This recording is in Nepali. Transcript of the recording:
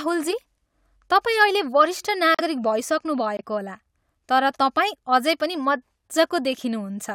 राहुलजी, तपाईँ अहिले वरिष्ठ नागरिक भइसक्नु भएको होला, तर तपाईँ अझै पनि मज्जको देखिनुहुन्छ।